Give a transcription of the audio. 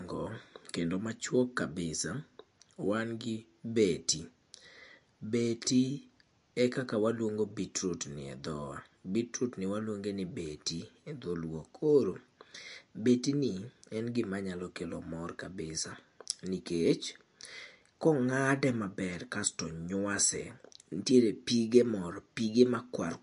kendo machuok kabisa, wan gi beti. Beti, ekaka waluongo beetroot ni e dhowa. beetroot ni waluongo ni beti e dholuo koro, beti ni en gimanyalo kelo mor kabisa. Nikech, kong'ade maber kasto onywase, nitiere pige moro pige makwarkwar